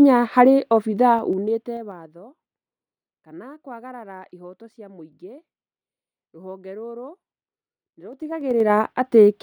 harĩ obithaa unĩte watho kana kwagarara ihoto cia mũingĩ, rũhonge rũrũ nĩrũtigagĩrĩra atĩ